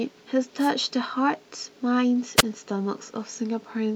has touched the hearts minds and stomachs of Singaporeans